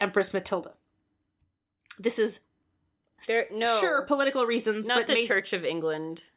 Empress Matilda. This is there no sure political reasons, not the Church of England.